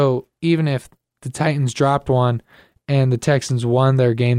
So even if the Titans dropped one and the Texans won their game